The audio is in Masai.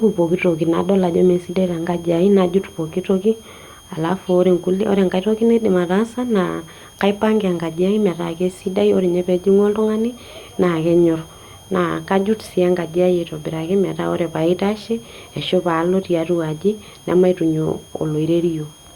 pooki toki nadol ajo mesidai naituku najut ore enkae toki naidim ataasa naa kaipanga engaji ai meeta kisidai , ore pee ejung'u oltung'ani naa kenyor, meta ore pee alo tiatuaji nemaituny oleiterio.